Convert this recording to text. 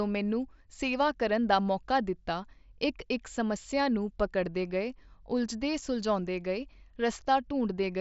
ਮੈਨੂੰ ਸੇਵਾ ਕਰਨ ਦਾ ਮੌਕਾ ਦਿੱਤਾ, ਇੱਕ ਇੱਕ ਸਮੱਸਿਆ ਨੂੰ ਪਕੜਦੇ ਗਏ, ਉਲਝਦੇ ਸੁਲਝਾਉਂਦੇ ਗਏ, ਰਸਤਾ ਢੂੰਡਦੇ